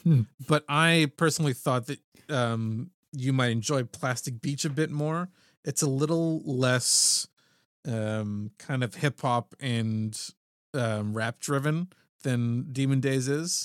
hmm. But I personally thought that um, you might enjoy Plastic Beach a bit more. It's a little less um, kind of hip hop and um, rap driven than Demon Days is.